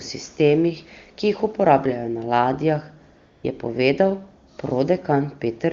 sistemih, ki jih uporabljajo na ladjah, je povedal prodekan Peter